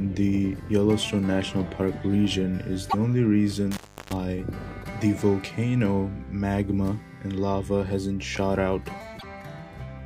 the Yellowstone National Park region is only reason why the volcano magma and lava hasn't shot out.